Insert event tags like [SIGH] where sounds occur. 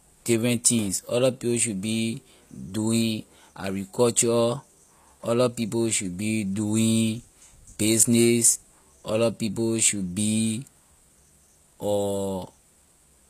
different things other people should be doing agriculture other people should be doing business other people should be [HESITATION] doctor